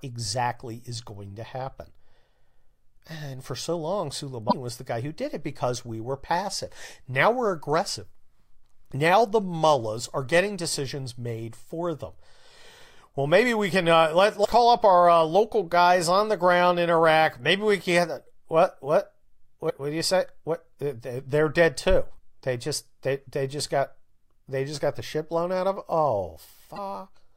exactly is going to happen. And for so long, Soleimani was the guy who did it because we were passive. Now we're aggressive. Now the mullahs are getting decisions made for them. Well, maybe we can uh, let call up our uh, local guys on the ground in Iraq. Maybe we can. what what what what do you say? What they're dead too. They just they they just got they just got the ship blown out of. Oh, fuck!